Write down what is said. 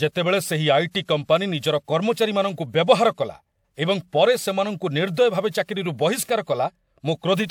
ଯେତେବେଳେ ସେହି IT. Company ନିଜର କର୍ମଚାରୀମାନଙ୍କୁ ବ୍ୟବହାର କଲା ଏବଂ ପରେ ସେମାନଙ୍କୁ ନିର୍ଦ୍ଦୟ ଭାବେ ଚାକିରିରୁ ବହିଷ୍କାର କଲା, ମୁଁ କ୍ରୋଧିତ